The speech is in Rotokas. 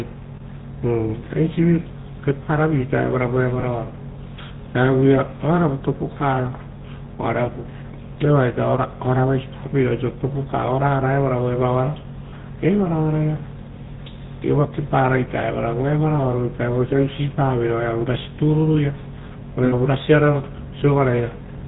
eisivi ovutarovaia oaravu topukara oara evara voea varao, evara oaraia kepara ita evara voea varoro vosia usipaveira